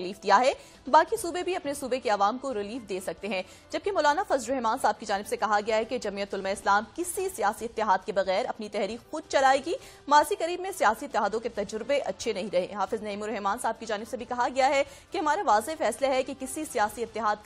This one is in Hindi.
रिलीफ दिया है बाकी सूबे भी अपने सूबे के आवाम को रिलीफ दे सकते हैं जबकि मौलाना रहमान साहब की जानब से कहा गया है कि जमीयतम इस्लाम किसी सियासी इतिहाद के बगैर अपनी तहरीक खुद चलाएगी माजी करीब में सियासी इतिहादों के तजुर्बे अच्छे नहीं रहे हाफिज नईमरहमान साहब की जानब से भी कहा गया है कि हमारा वाज फैसला है कि किसी सियासी इतिहाद